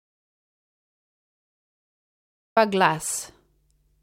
glas.